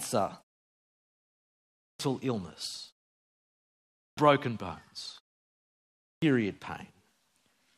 mental illness, broken bones, period pain?